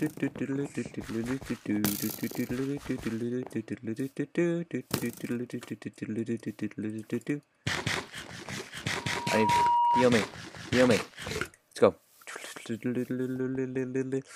Heal me. Let's go.